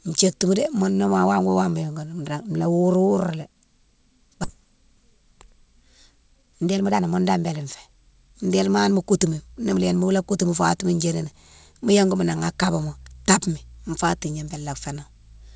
Thiotouma dé mounne ni ma wama wama mo yongouni mi ring, la wourou wourou lé délima danan mounne dane bélé fé, délima hanne mo koutoumi nimo léni mola koutoumi fou watima djini ni, mo yongoumi nan a kabama tabmi fa tigné la fénan.